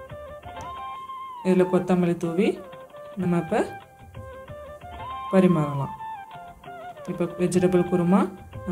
இதில் கொத்தமல்லி தூவி நம்ம இப்போ பரிமாறலாம் இப்போ வெஜிடபிள் குருமா